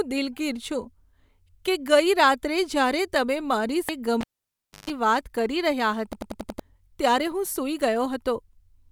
દિલગીર છું કે ગઈ રાત્રે જ્યારે તમે મારી વાત કરી રહ્યા હતા, ત્યારે હું સૂઈ ગયો હતો.